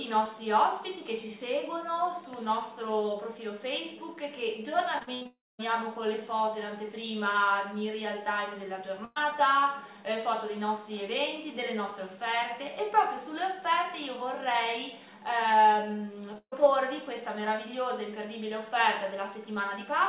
i nostri ospiti che ci seguono sul nostro profilo Facebook che giornalmente aggiorniamo con le foto in anteprima in real time della giornata, eh, foto dei nostri eventi, delle nostre offerte e proprio sulle offerte io vorrei ehm, proporvi questa meravigliosa e imperdibile offerta della settimana di Pasqua